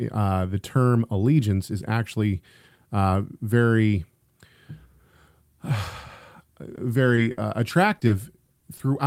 uh, the term allegiance is actually uh, very, uh, very attractive throughout